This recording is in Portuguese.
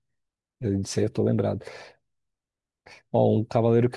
Eu- Disso aí eu tô lembrado. Ó, um cavaleiro que